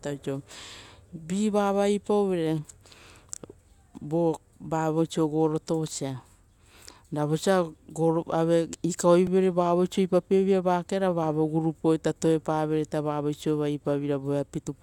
oso vii vava ipauvere vo. Vavoiso gol tovosia ra vosia gol ave ikauevere vavoiso ipapapie vira makeara ra vave gorupuoita tuepavereita vavoisova ipavira voea